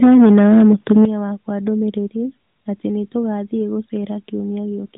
nyina wa mũtumia wakwa ndũmĩrĩri atĩ nĩ tũkathiĩ gũchera kiumia